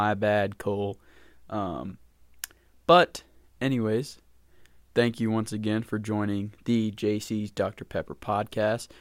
bad, Cole. Um, but, anyways, thank you once again for joining the JC's Dr. Pepper podcast.